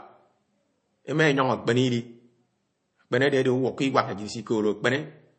emá eñyóngó akpéné ili akpéné ade, adé ùwùkù igwa ajid isi ikood akpene